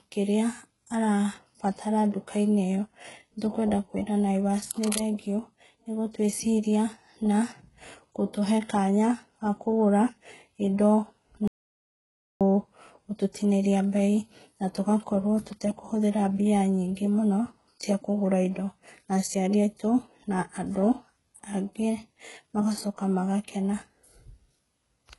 kĩrĩa arabatara nduka-inĩ ĩyo. Nĩtũkwenda kũĩra Naivas nĩ thengio nĩ gũtũĩciria na gũtũhe kanya ga kũgũra indo gũtũtinĩria mbei na tũgakorwo tũtakũhũthĩra mbia nyingĩ mũno cia kũgũra indo, na aciari aitũ na andũ angĩ magacoka magakena.